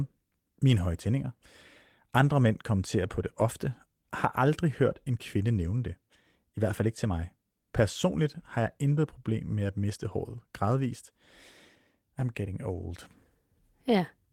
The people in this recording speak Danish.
mine høje tændinger. Andre mænd kommenterer på det ofte, har aldrig hørt en kvinde nævne det. I hvert fald ikke til mig. Personligt har jeg intet problem med at miste håret gradvist. I'm getting old. Ja.